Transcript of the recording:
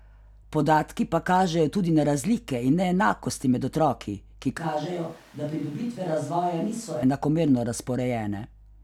Podatki pa kažejo tudi na razlike in neenakosti med otroki, ki kažejo, da pridobitve razvoja niso enakomerno razporejene.